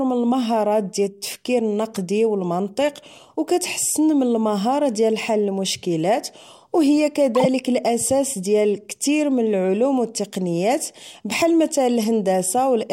من المهارات ديال التفكير النقدي و المنطق و كتحسن من مهارة ديال حل المشكلات و هي كذلك الأساس ديال كتير من العلوم أو التقنيات بحال متلا الهندسة أو